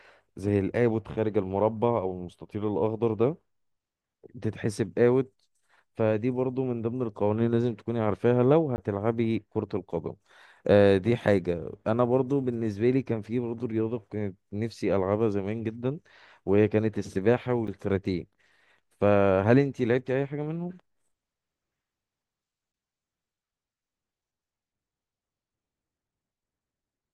زي القابض خارج المربع او المستطيل الاخضر ده تتحسب اوت فدي برضو من ضمن القوانين اللي لازم تكوني عارفاها لو هتلعبي كرة القدم آه دي حاجة أنا برضو بالنسبة لي كان في برضو رياضة كنت نفسي ألعبها زمان جدا وهي كانت السباحة والكاراتيه فهل أنتي لعبتي أي حاجة منهم؟